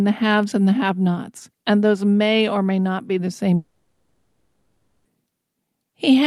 the haves and the have nots, and those may or may not be the same He has